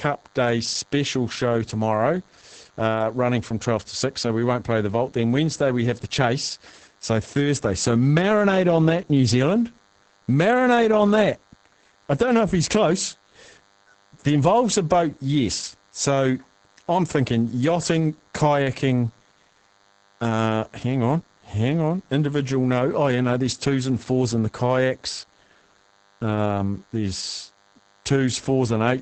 Cup Day special show tomorrow, uh, running from 12 to 6. So we won't play the vault. Then Wednesday we have the chase. So Thursday. So marinate on that, New Zealand. Marinate on that. I don't know if he's close. The involves a boat, yes. So I'm thinking yachting, kayaking. Uh, hang on, hang on. Individual, no. Oh, you know, there's twos and fours in the kayaks. Um, there's twos, fours, and eights